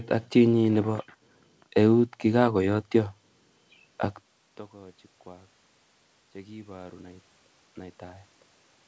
ak chinyi nebo eut kokikakoyotyo ak togochik Kwak chekiiboru naitaet